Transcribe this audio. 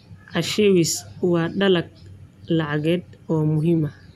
Cashews waa dalag lacageed oo muhiim ah.